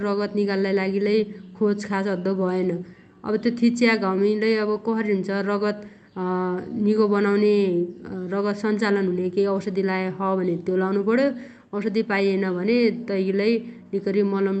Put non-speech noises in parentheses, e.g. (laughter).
रगत निकाल्लाइ लागि लै खोचखाच अद्दो भयइन । अब त्यो थिच्च्या घाउमी लै अब कसरी हुन्छ रगत (hesitation) निगो बनाउने रगत सञ्चालन हुने केइ औषधी लाया छ भने त्यो लाउनुपण्यो । औषधी पाइयइन भने तैगी लै निक्कैरी मलम